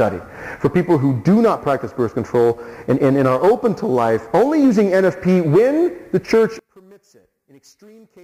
study. For people who do not practice birth control and, and, and are open to life, only using NFP when the church permits it in extreme